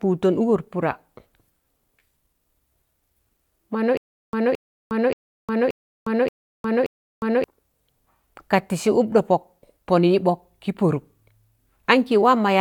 pụtụn wụgọr pụda mọna ka tịsị ụk ɗọpọk pọn ịḅọk kị pọrụk ankị wam ma